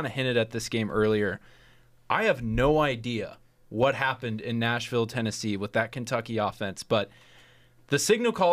of hinted at this game earlier. I have no idea what happened in Nashville, Tennessee with that Kentucky offense, but the signal